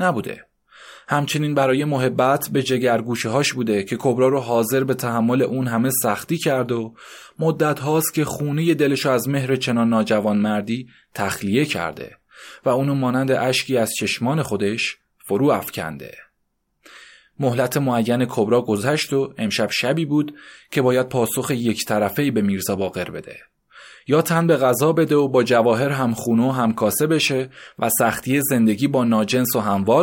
نبوده همچنین برای محبت به جگرگوشه هاش بوده که کبرا رو حاضر به تحمل اون همه سختی کرد و مدت هاست که خونه دلش از مهر چنان ناجوان مردی تخلیه کرده و اونو مانند اشکی از چشمان خودش فرو افکنده مهلت معین کبرا گذشت و امشب شبی بود که باید پاسخ یک طرفه به میرزا باقر بده یا تن به غذا بده و با جواهر هم خونه و هم کاسه بشه و سختی زندگی با ناجنس و هموار